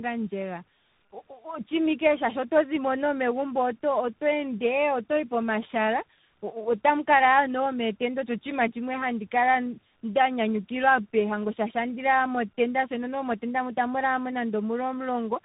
kongandjera, otshiima ike shaashi oto zimo nomegumbo, otweende, otohi pomashala, otamu kalala noho meetenda, otsho otshiima tshimwe handi kala nda nyanyukilwa peehango shaashi andi lala meetenda, se no noho motenda mono otamu lalamo muli nande omulongo